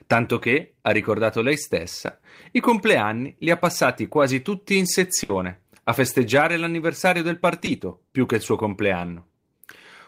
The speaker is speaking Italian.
tanto che, ha ricordato lei stessa, i compleanni li ha passati quasi tutti in sezione, a festeggiare l'anniversario del partito più che il suo compleanno.